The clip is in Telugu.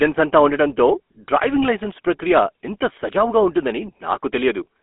గైడెన్స్ అంతా ఉండడంతో డ్రైవింగ్ లైసెన్స్ ప్రక్రియ ఇంత సజావుగా ఉంటుందని నాకు తెలియదు.